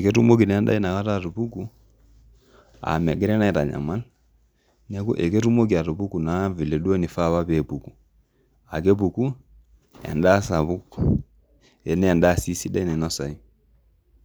Eketumoko naa edaa inakata atupuku, aa megirae naa aitanyamal. Neeku eketumoko atupuku vile duo maisha apa peepiki. Aa kepuku edaa sapuk, naa edaa sii sidai nainosayu.